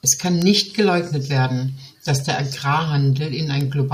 Es kann nicht geleugnet werden, dass der Agrarhandel in ein globales